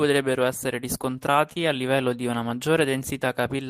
potrebbero essere riscontrati a livello di una maggiore densità